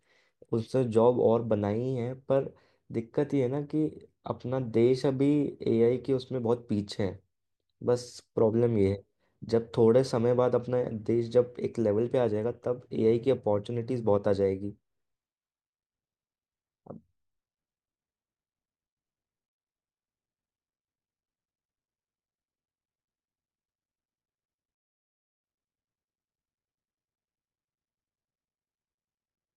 उसने जॉब और बनाई ही है पर दिक्कत ये है ना कि अपना देश अभी एआई के उसमें बहुत पीछे है बस प्रॉब्लम ये है जब थोड़े समय बाद अपना देश जब एक लेवल पे आ जाएगा तब एआई की अपॉर्चुनिटीज बहुत आ जाएगी अब